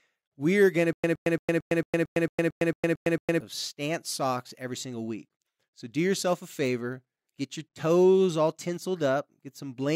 we are going to of Stance socks every single week. So do yourself a favor, get your toes all tinseled up, get some bling